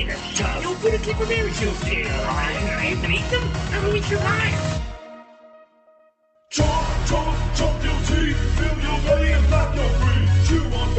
of tough. You couldn't keep a marriage, you feel. I even eat them. How do we survive? Chomp, chomp your teeth, fill your belly and your Chew on